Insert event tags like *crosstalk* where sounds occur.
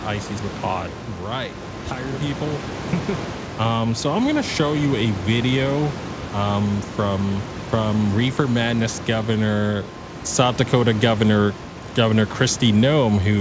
ICSativaPod. Right. Tired of people? *laughs* um, so I'm going to show you a video um, from from Reefer Madness Governor South Dakota Governor Governor Kristi Noem, who